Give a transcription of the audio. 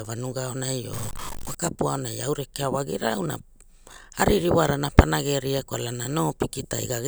vanuga aonai or wa kapuai au rekera wa